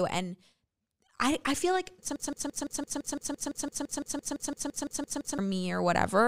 And I, I feel like something me or whatever